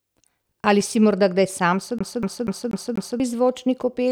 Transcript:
Ali si morda kdaj sam pri zvočni kopeli?